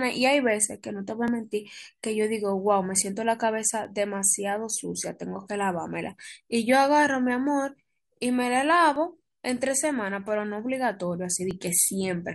y hay veces que no te voy a mentir que yo digo, wow, me siento la cabeza demasiado sucia, tengo que lavármela. Y yo agarro, mi amor, y me la lavo en tres semanas, pero no obligatorio, así de que siempre